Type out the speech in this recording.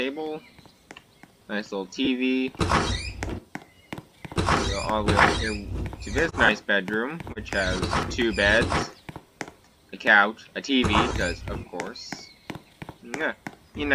table, nice little TV. We go all the way here to this nice bedroom, which has two beds, a couch, a TV, because of course. Yeah, a nice